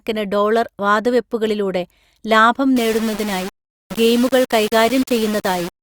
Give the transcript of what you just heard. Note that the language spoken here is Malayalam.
കണക്കിന് ഡോളർ വാതുവെപ്പുകളിലൂടെ ലാഭം നേടുന്നതിനായി ഗെയിമുകൾ കൈകാര്യം ചെയ്യുന്നതായി